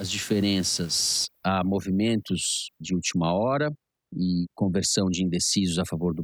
as diferenças a movimentos de última hora e conversão de indecisos a favor do